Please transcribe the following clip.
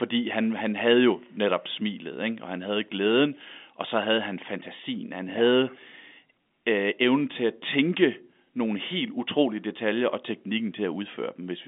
fordi han, han havde jo netop smilet, ikke? og han havde glæden, og så havde han fantasien. Han havde øh, evnen til at tænke nogle helt utrolige detaljer og teknikken til at udføre dem, hvis vi